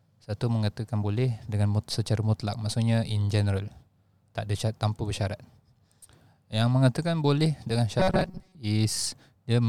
satu mengatakan boleh dengan secara mutlak maksudnya in general tak ada syarat tanpa bersyarat yang mengatakan boleh dengan syarat is dia